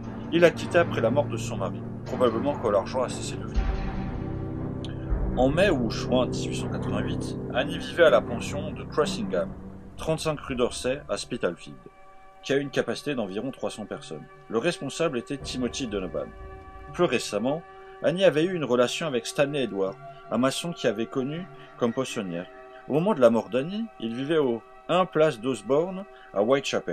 Il a quitté après la mort de son mari, probablement quand l'argent a cessé de venir. En mai ou juin 1888, Annie vivait à la pension de Crossingham, 35 rue d'Orsay à Spitalfield, qui a une capacité d'environ 300 personnes. Le responsable était Timothy Donovan, plus récemment, Annie avait eu une relation avec Stanley Edward, un maçon qui avait connu comme potionnière. Au moment de la mort d'Annie, il vivait au 1 Place d'Osborne à Whitechapel.